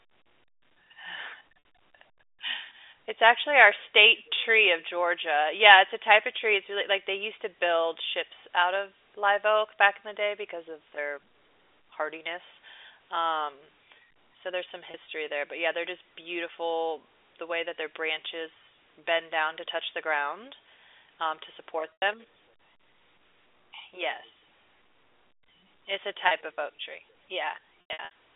It's actually our state tree of Georgia. Yeah, it's a type of tree. It's really like they used to build ships out of live oak back in the day because of their hardiness. Um, so there's some history there, but yeah, they're just beautiful. The way that their branches bend down to touch the ground um, to support them. Yes. It's a type of oak tree. Yeah, yeah.